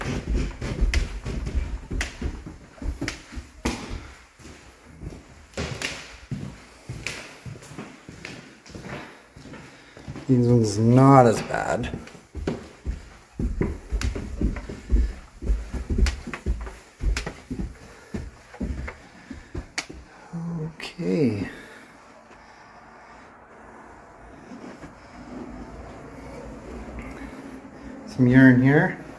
These one's not as bad. Okay. some urine here.